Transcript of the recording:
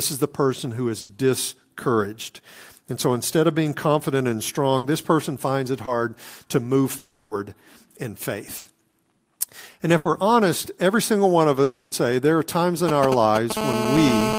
This is the person who is discouraged. And so instead of being confident and strong, this person finds it hard to move forward in faith. And if we're honest, every single one of us say there are times in our lives when we